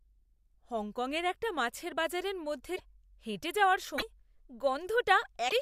হংকংয়ের একটা মাছের বাজারের মধ্য হেঁটে যাওয়ার সময় গন্ধটা